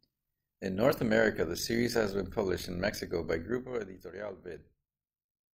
In North America the series has been published in Mexico by Grupo Editorial Vid.